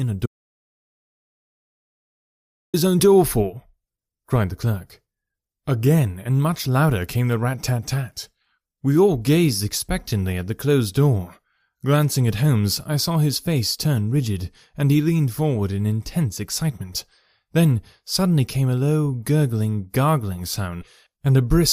inner his own door for? cried the clerk. Again and much louder came the rat tat tat. We all gazed expectantly at the closed door. Glancing at Holmes, I saw his face turn rigid, and he leaned forward in intense excitement. Then suddenly came a low, gurgling, gargling sound, and a brisk